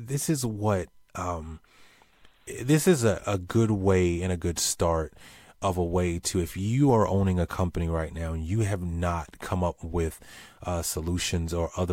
this is what um, this is a, a good way and a good start of a way to if you are owning a company right now and you have not come up with uh, solutions or other